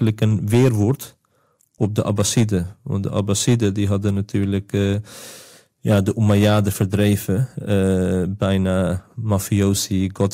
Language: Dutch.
een weerwoord op de Abbasiden. Want de Abbasiden die hadden natuurlijk eh, ja, de Umayyaden verdreven. bijna mafiosi,